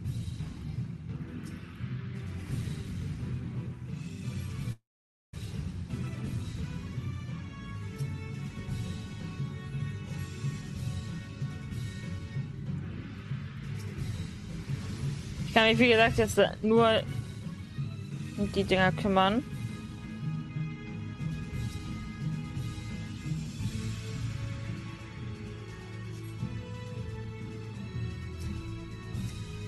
Ich kann mich, wie gesagt, jetzt nur um die Dinger kümmern.